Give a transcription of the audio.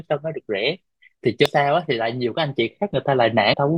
sân nó được rẻ thì chơi xa quá thì lại nhiều các anh chị khác người ta lại nản ta không